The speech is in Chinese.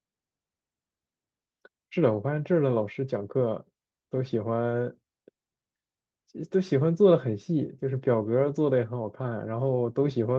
是的，我发现这儿的老师讲课都喜欢，都喜欢做的很细，就是表格儿做的也很好看，然后都喜欢